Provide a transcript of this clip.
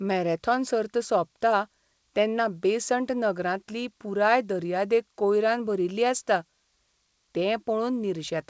marathon सर्त सोंपता तेन्ना बेसंट नगरांतली पुराय दर्यादेग कोयरान भरिल्ली आसता, तें पळोवन निरशेता